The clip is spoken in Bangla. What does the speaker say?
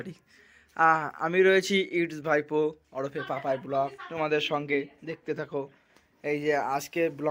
সরি আমি রয়েছি ইটস ভাইপো ওরফে পাপাই ব্লক তোমাদের সঙ্গে দেখতে থাকো এই যে আজকে